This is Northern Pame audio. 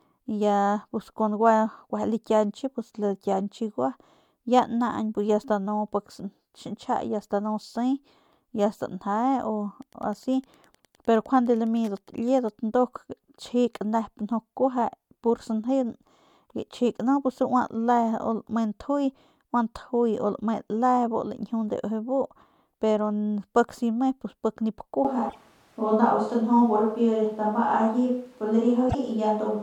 Ya pus kun gua likianche likianchi gua y ya naañ ya stanu pik xiñchja ya stanu siy ya stanje o asi pero lamidat liedat nduk gachjik nep nju kuejep pur sanjeung gachjik nu pus ua le u lame njuy bu njuy u lame le u lañjunde kun ujuy bu pero pik si me pin nip kueje u nau stanju bu ripi bu amaye lariajuye ndu